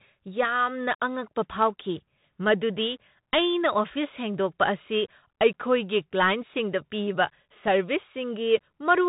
ꯌꯥꯝꯅ ꯑꯉꯛꯄ ꯐꯥꯎꯈꯤ ꯃꯗꯨꯗꯤ ꯑꯩꯅ ꯑꯣꯐꯤꯁ ꯁꯦꯡꯗꯣꯛꯄ ꯑꯁꯤ ꯑꯩꯈꯣꯏꯒꯤ ꯀ꯭ꯂꯥꯏꯟꯠꯁꯤꯡꯗ ꯄꯤꯕ ꯁꯔꯕꯤꯁꯁꯤꯡꯒꯤ